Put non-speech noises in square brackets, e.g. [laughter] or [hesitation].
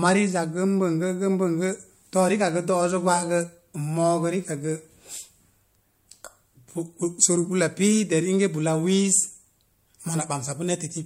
mari zak gənbəngə gən bəngə. To, rikak sə do̱'o̱zə gwa gə, moo gə rikak gə [noise] [hesitation] ku ku'sur ula pii i dev inge bula wiiz, mona ɓamsapu netati